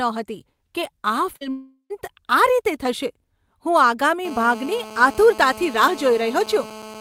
નહોતી કે આ ફિલ્મનો અંત આ રીતે થશે. હું આગામી ભાગની આતુરતાથી રાહ જોઈ રહ્યો છું.